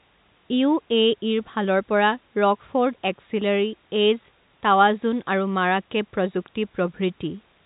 ইউএইৰ ফালৰ পৰা ৰকফোৰ্ড এক্সিলাৰী, এজ, তাৱাজুন আৰু মাৰাকেব প্ৰযুক্তি প্ৰভৃতি।